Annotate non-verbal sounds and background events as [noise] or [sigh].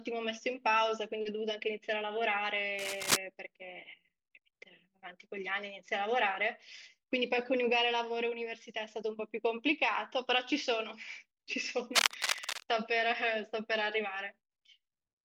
attimo messo in pausa, quindi ho dovuto anche iniziare a lavorare perché ovviamente, avanti con gli anni inizia a lavorare. Quindi poi coniugare lavoro e università è stato un po' più complicato, però ci sono, [laughs] ci sono, sto per, sto per arrivare.